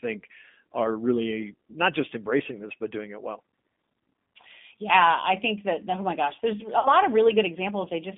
think are really not just embracing this but doing it well. Yeah, I think that oh my gosh, there's a lot of really good examples. They just